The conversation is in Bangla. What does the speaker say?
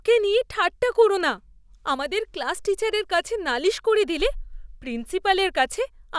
ওকে নিয়ে ঠাট্টা করো না। আমাদের ক্লাস টিচারের কাছে নালিশ করে দিলে প্রিন্সিপালের কাছে